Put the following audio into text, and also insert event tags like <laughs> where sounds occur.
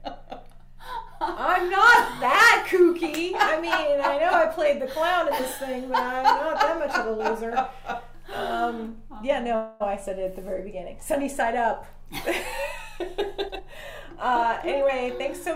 I'm not <laughs> that kooky. I mean, I know I played the clown in this thing, but I'm not that much of a loser. Um, yeah, no, I said it at the very beginning. Sunny side up. <laughs> <laughs> uh, anyway, thanks so